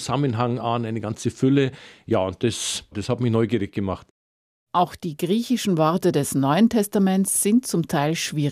Zusammenhang an, eine ganze Fülle. Ja, und das, das hat mich neugierig gemacht. Auch die griechischen Worte des Neuen Testaments sind zum Teil schwierig